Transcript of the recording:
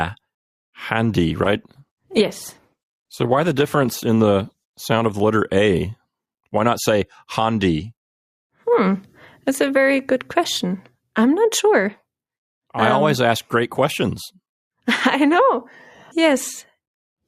handy, right? Yes. So why the difference in the sound of the letter A? Why not say handy? Hmm, that's a very good question. I'm not sure. I um, always ask great questions. I know. Yes.